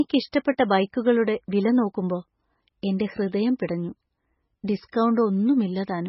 എനിക്കിഷ്ടപ്പെട്ട ബൈക്കുകളുടെ വില നോക്കുമ്പോ എന്‍റെ ഹൃദയം പിടഞ്ഞു. ഡിസ്കൌണ്ട് ഒന്നുമില്ലതാനും.